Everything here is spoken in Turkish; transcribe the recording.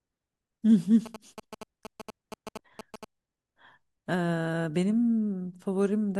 hı. Eee, benim favorim de